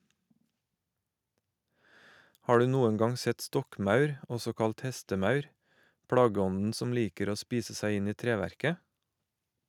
Har du noen gang sett stokkmaur, også kalt hestemaur, plageånden som liker å spise seg inn i treverket?